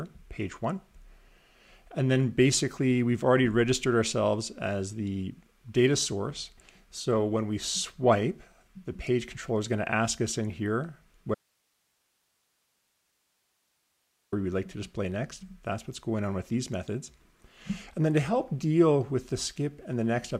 page one. And then basically we've already registered ourselves as the data source. So when we swipe, the page controller is going to ask us in here whether we'd like to display next. That's what's going on with these methods. And then to help deal with the skip and the next, I've